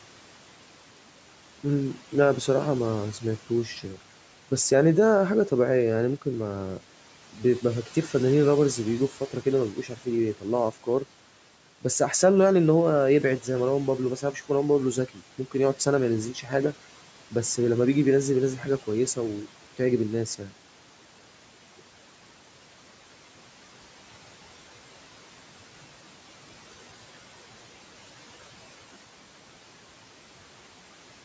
مم، لا بصراحة ما سمعتوش بس يعني ده حاجة طبيعية يعني ممكن ما بيبقى كتير فنانين رابرز بيجوا في فترة كده ما بيبقوش عارفين ايه، يطلعوا أفكار بس أحسن له يعني إن هو يبعد زي مروان بابلو مثلا أنا بشوف مروان بابلو ذكي ممكن يقعد سنة ما ينزلش حاجة بس لما بيجي بينزل بينزل حاجة كويسة و- وتعجب الناس يعني